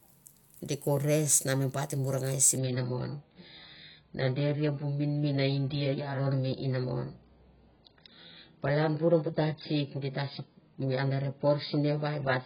di ko res na bait simi inamon, na deri bu min min dia iaron mi inamon. Palan bur bu tatsik di ta si por sinavai va